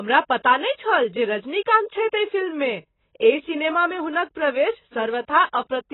हमरा पता नहि छल जे रजनीकान्त छथि एहि फिल्ममे । एहि सिनेमामे हुनक प्रवेश सर्वथा